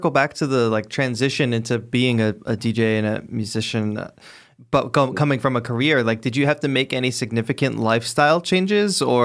back to the like transition into being a, a DJ and a musician but coming from a career, like, did you have to make any significant lifestyle changes, or